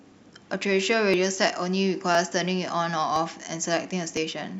a traditional radio set only requires turning it on or off and selecting a station